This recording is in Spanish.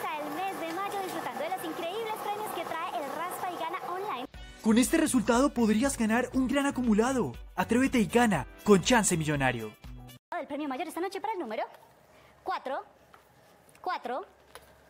Con este resultado podrías ganar un gran acumulado. Atrévete y gana con Chance Millonario. El premio mayor esta noche para el número 4, 4,